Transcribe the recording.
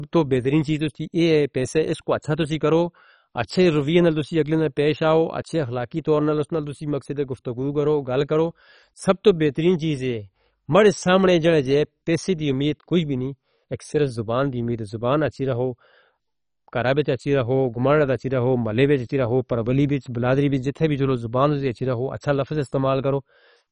تو بہترین چیز ہے۔ پیسے اس کو اچھا تسی کرو، اچھے رویہ نال تسی اگلے نال پیش آؤ، اچھے اخلاقی طور پر اس نال تسی مقصد گفتگو کرو، گال کرو۔ سب تو بہترین چیز ہے مرے سامنے جلے جے پیسے دی امید کچھ بھی نہیں، ایک صرف زبان دی امید ہے۔ زبان اچھی رہو، کرمچ اچھی رہو، گممنڈہ اچھی رہو، ملے وچ اچھی رہو، پرولی وچ بلادری وچ جتے بھی جڑو، زبانوں سے اچھی رہو، اچھا لفظ استعمال کرو